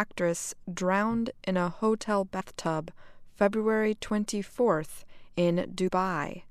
actress drowned in a hotel bathtub February 24th in Dubai,